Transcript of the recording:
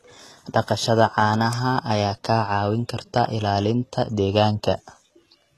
Dhaqashada caanaha ayaa kaa caawin karta ilaalinta deegaanka.